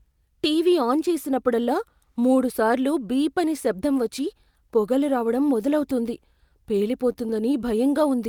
TV on చేసినప్పుడల్లా, మూడుసార్లు beep అని శబ్దం వచ్చి, పొగలు రావడం మొదలవుతుంది. పేలిపోతుందని భయంగా ఉంది.